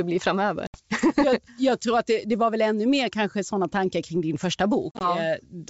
blir framöver. jag, jag, tror att det, det, var väl ännu mer kanske sådana tankar kring din första bok, ja. Eh,